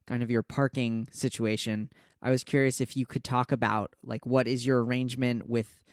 kind of your parking situation, I was curious if you could talk about like what is your arrangement with